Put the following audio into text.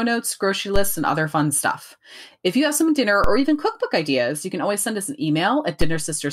notes, grocery lists, and other fun stuff. If you have some dinner or even cookbook ideas, you can always send us an email at